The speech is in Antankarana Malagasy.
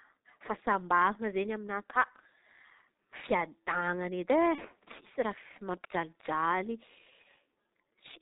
fahasambarana izen̈y aminakà. Fiadanan̈a edy e tsisy rafy mampijalijaly,